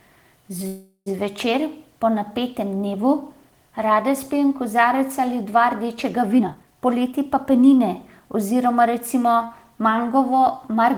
Zvečer, po napetem dnevu, rada spijem kozarec ali dva rdečega vina, poleti pa penine oziroma recimo mangovo